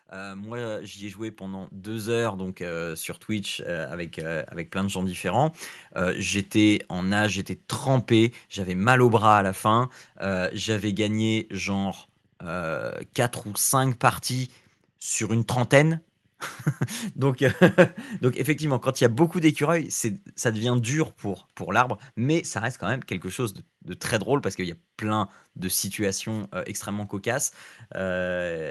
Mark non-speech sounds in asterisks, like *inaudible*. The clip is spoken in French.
Euh, moi, j'y ai joué pendant deux heures donc euh, sur Twitch euh, avec avec plein de gens différents. j'étais en âge, j'étais trempé, j'avais mal au bras à la fin. j'avais gagné genre quatre ou cinq parties sur une trentaine *laughs* donc, euh, *laughs* donc effectivement, quand il y a beaucoup d'écureuils, ça devient dur pour, pour l'arbre, mais ça reste quand même quelque chose de, très drôle parce qu'il y a plein de situations euh, extrêmement cocasses. Euh,